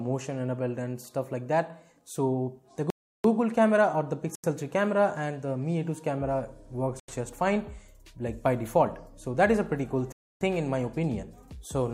motion enabled and stuff like that so the google camera or the pixel 3 camera and the mi a2's camera works just fine like by default so that is a pretty cool thing in my opinion so